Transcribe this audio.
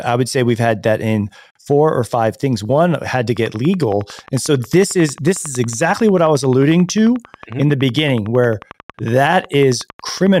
I, I would say we've had that in four or five things. One had to get legal, and so this is this is exactly what I was alluding to mm-hmm. in the beginning, where that is criminal,